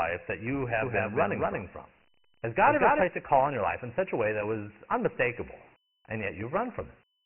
life that you have been running from? Has God ever placed a call on your life in such a way that was unmistakable, and yet you run from it?